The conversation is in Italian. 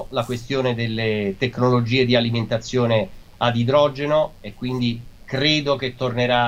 la questione delle tecnologie di alimentazione ad idrogeno e quindi credo che tornerà